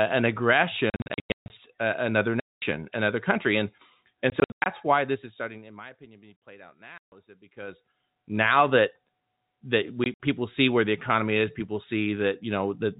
aggression against uh, another nation, another country. And and so that's why this is starting, in my opinion, being played out now is that because now that that we people see where the economy is, people see that you know the, the